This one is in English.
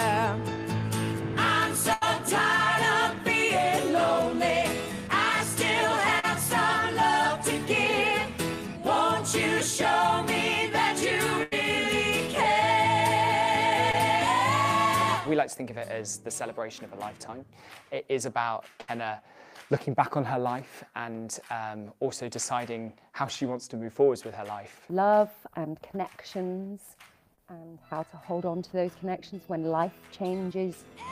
I'm so tired of being lonely. I still have some love to give. Won't you show me that you really care? We like to think of it as the celebration of a lifetime. It is about Kenna looking back on her life and um, also deciding how she wants to move forwards with her life. Love and connections and how to hold on to those connections when life changes.